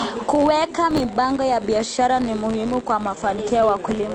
Kuweka mipango ya biashara ni muhimu kwa mafanikio ya wakulima.